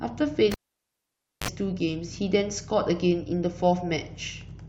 after failing next two games he then scored again in the fourth match